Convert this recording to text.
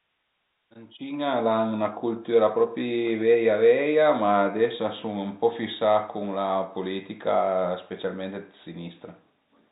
Ën cina al an 'na cultüra propi veia veia, ma ades a sun ën po fisà cun la politica specialment dë sinistra